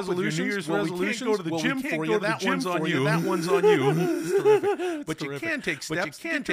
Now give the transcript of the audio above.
with your New Year's resolutions? Well, we can't go to the gym for you. That one's on you. it's terrific. But you can